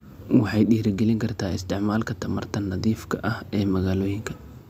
Waxay dhiirigelin kartaa isticmaalka tamarta nadiifka ah ee magaalooyinka.